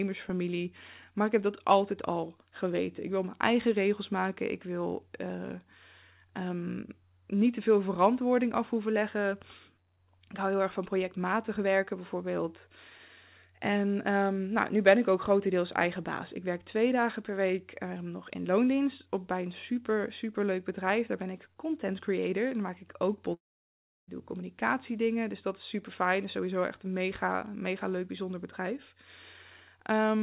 ondernemersfamilie. Maar ik heb dat altijd al geweten. Ik wil mijn eigen regels maken. Ik wil eh, ehm, niet te veel verantwoording af hoeven leggen. Ik hou heel erg van projectmatig werken bijvoorbeeld. En ehm, nou, nu ben ik ook grotendeels eigen baas. Ik werk twee dagen per week ehm, nog in loondienst op, bij een super, super leuk bedrijf. Daar ben ik content creator. Dan maak ik ook doe communicatiedingen. Dus dat is super fijn. Dat is sowieso echt een mega, mega leuk, bijzonder bedrijf. Ehm,